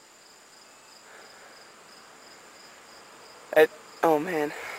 I, oh man,